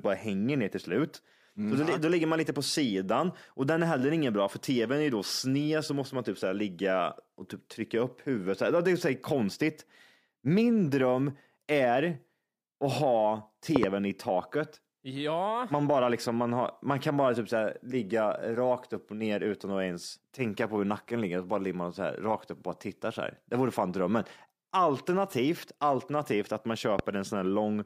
bara hänger ner till slut. Mm. Så då, mm. då, ligger man lite på sidan och den är heller ingen bra för tvn är ju då sned så måste man typ så här ligga och typ trycka upp huvudet. Så här. Det är så konstigt. Min dröm är att ha tvn i taket. Ja. Man, bara liksom, man, har, man kan bara typ så här, ligga rakt upp och ner utan att ens tänka på hur nacken ligger. Så bara ligger man så här, rakt upp och bara tittar så här. Det vore fan drömmen. Alternativt, alternativt att man köper en sån här lång,